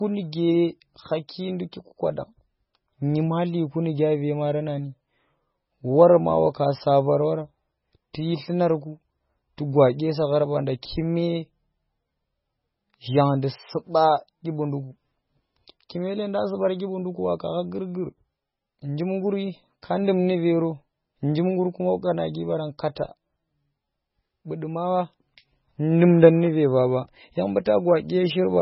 nuke khakin gana nyematli ku nuke anje yemaranani wor ma waka sa Var wor tu yi dlunar ku tu gwa dye sakhar baande kume zhandi su̱ba dyi buu nduku kume dleedan su̱ bar dye buu nduku wa ka kha gur- gur njim nguri ka ndum nu̱ vero njim gur kuma kanadyi baaran kata buu ɗuma ndumdan nu ve va ɓa nyamduka gwakiye shirbaru.